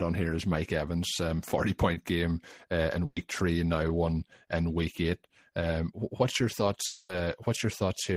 on here is Mike Evans, um, 40 point game uh, in week three and now one in week eight. Um, what's your thoughts? Uh, what's your thoughts here